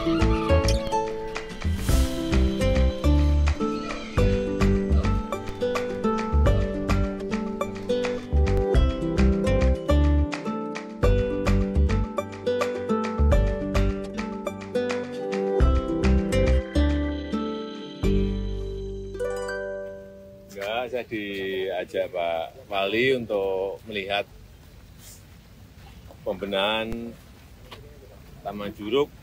saya diajak Pak Wali untuk melihat pembenahan Taman Juruk